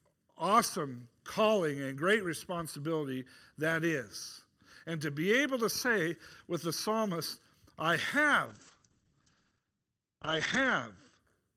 awesome calling and great responsibility that is. And to be able to say with the psalmist, I have, I have